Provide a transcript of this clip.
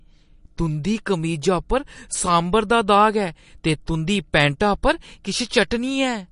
तुंʼदी कमीजा उप्पर सांभर दा दाग ऐ ते तुंʼदी पैंटा पर किश चटनी ऐ।